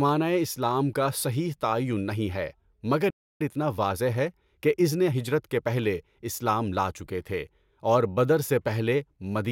زمانۂ اسلام کا صحیح تعین نہیں ہے مگر اتنا واضح ہے کہ اِذنِ ہجرت کے پہلے اسلام لا چکے تھے اور بدر سے پہلے مدینہ